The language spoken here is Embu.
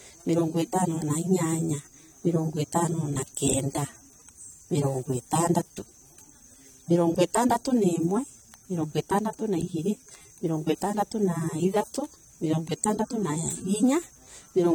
mirongo itano na inyanya, mirongo itano na kenda, mirongo ithathatu, mirongo ithathatu na imwe, mirongo ethathata na igiri. Mirongo ethathata na ithatu, mirongo ethathata na inya, mirongo